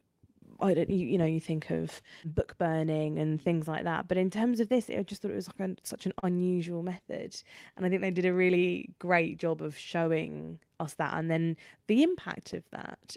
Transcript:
I don't, you, you, know, you think of book burning and things like that. But in terms of this, I just thought it was like a, such an unusual method, and I think they did a really great job of showing us that, and then the impact of that,